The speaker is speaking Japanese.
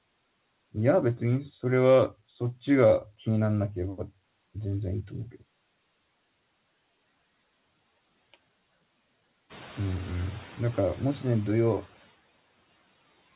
いや、別にそれはそっちが気にならなければ全然いいと思うけど。うんうん。だからもしね、土曜、